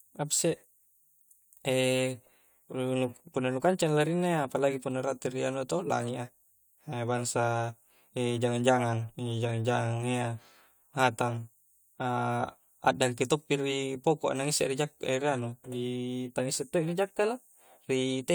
punna nu kancang larinna ia apalagi punna nu rate ri langi a bangsa jangang jangang, injo jangang-jangang a iya hatang a dangke todo pi ri pokok a nampa ngissek ri anu ri jakkala, eh talang ngissek todo ri jakkala ri